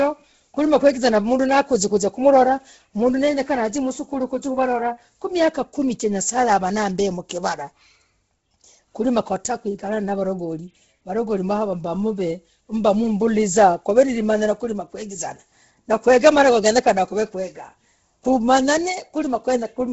kwiri nakuginah mnduu na kuzii kuzia kumulorah mnduu yenyekena azie msukuluu kuzia kumulorah ku miakah kumi chaaa nye'sa yambah mkivarah kwiri vatah kukwira varagoli varagoli mmmbah mmbuzah mvulinyama kwiri kwigizaanah nakuwenamarogoo ganyekana kumanyan kwiri nakwenye kwiri